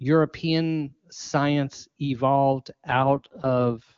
European science evolved out of